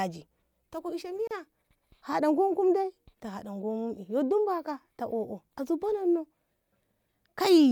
jaji ta ko ishe miya haɗa ngonku dai ta haɗa ngom'e yo dumbaka a zuk bananoh kai